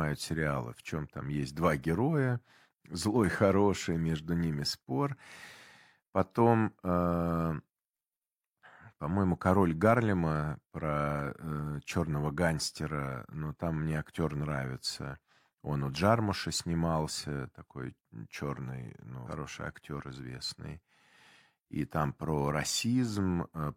сериалы, в чем там есть два героя, злой, хороший, между ними спор. Потом, э, по-моему, король Гарлема про э, черного гангстера, но там мне актер нравится. Он у Джармуша снимался, такой черный, ну, хороший актер известный и там про расизм, э,